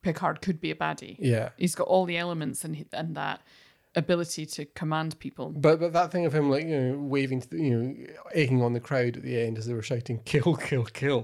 Picard could be a baddie. Yeah, he's got all the elements and and that ability to command people. But but that thing of him like you know waving to the, you know egging on the crowd at the end as they were shouting kill kill kill